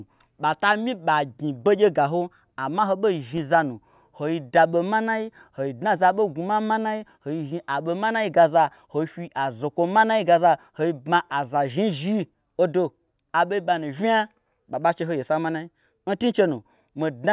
ɓata myi ɓagnyi begye ga hom. Amma nho ɓei zhni zanu hoi daɓo manai hoi dnazaɓo gnwuma manai hoi zhni aɓomanai gaza hoi zhni azokwo manai gaza. hoi bma aza zhni n zhi odo aɓei nɓanu vnya ɓa'ɓa che ho yesa manai ntun chenu midna